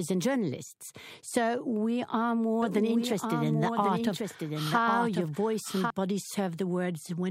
and journalists. So we are more than interested in the art of how your voice and body serve the words when